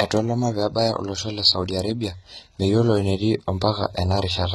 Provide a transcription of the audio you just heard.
Etaluama peebaya olosho le saudi Arabia meyioloi enetii ompaka ena rishata.